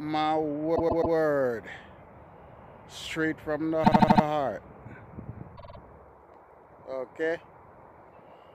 my word straight from the heart. Okay?